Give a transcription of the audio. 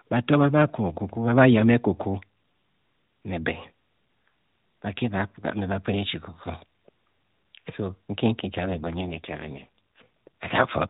Ba to mba a-ba ko koko, ba ba yame koko nè bê, bá kiâ bê akpuga ne ba kped e-chi, nkǐ kí-kia be bunyin ditièm éně